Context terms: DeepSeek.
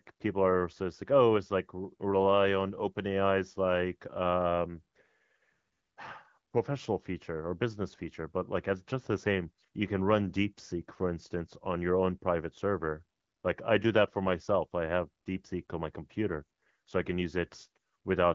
people are so it's like, oh, it's like rely on OpenAI's like um professional feature or business feature, but like as just the same, you can run DeepSeek, for instance, on your own private server. Like I do that for myself. I have DeepSeek on my computer, so I can use it without